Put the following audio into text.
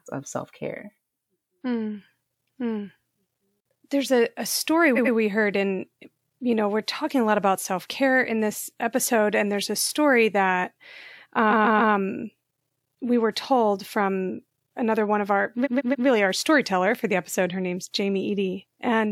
of self care. Mm. Mm. There's a, a story we heard and you know, we're talking a lot about self care in this episode, and there's a story that um, we were told from another one of our, really our storyteller for the episode. Her name's Jamie Eady. And